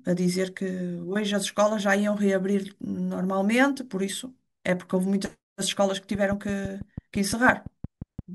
a dizer que hoje as escolas já iam reabrir normalmente, por isso é porque houve muitas escolas que tiveram que, que encerrar.